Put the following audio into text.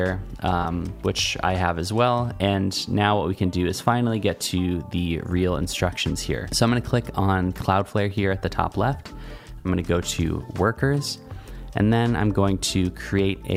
here, um, which I have as well. And now what we can do is finally get to the real instructions here. So I'm gonna click on Cloudflare here at the top left. gonna go to workers, and then I'm going to create